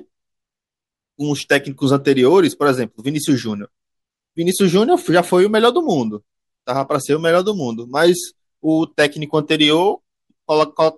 com os técnicos anteriores, por exemplo, Vinícius Júnior. Vinícius Júnior já foi o melhor do mundo. Tava para ser o melhor do mundo, mas o técnico anterior colo- colocava